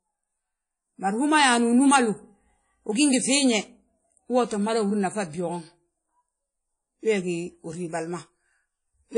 Bari hú ma yaani unúmalu, ugí ngi fiiñe, woo tin mada húri nafa byooŋ. Wee gí uríibali ma,